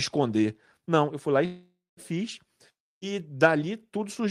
esconder. Não, eu fui lá e fiz. E dali tudo surgiu